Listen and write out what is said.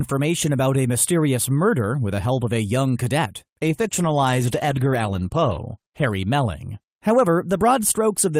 information about a mysterious murder with the help of a young cadet, a fictionalized Edgar Allan Poe. Harry Melling. However, the broad strokes of this